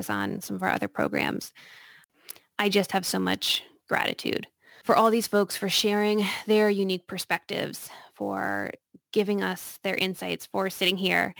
on some of our other programs, I just have so much gratitude for all these folks for sharing their unique perspectives, for giving us their insights, for sitting here